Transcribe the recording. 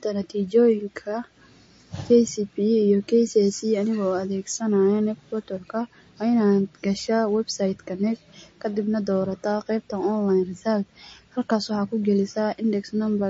natijooyonka ,kcpe iyo kcse anigoo adeeg sanaayo knec portal ka .Waa inaad gashaa website ka knec kadibna dorataa qeebta online halkaas waxaad ka galisaa index number